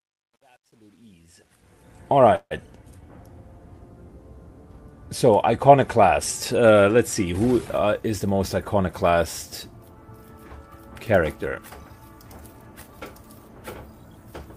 with absolute ease. All right. So iconoclast. Uh, let's see who uh, is the most iconoclast character.